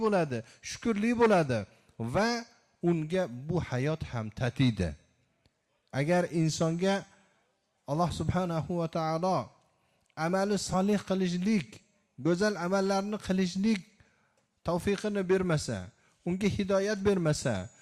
bo'ladi shukurli bo'ladi va unga bu hayot ham tatiydi agar insonga alloh subhanahu va taolo amali solih qilishlik go'zal amallarni qilishlik tavfiqini bermasa unga hidoyat bermasa